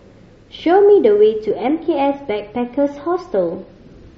show me the way to M K S Backpackers Hostel